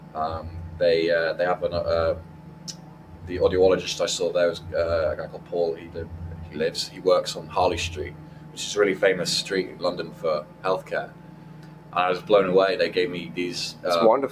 Um, they uh, they have an, uh, the audiologist I saw there was uh, a guy called Paul. He he lives. He works on Harley Street, which is a really famous street in London for healthcare. I was blown away. They gave me these. That's uh, wonderful.